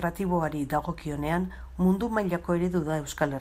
Integratiboari dagokionean mundu mailako eredu da Euskal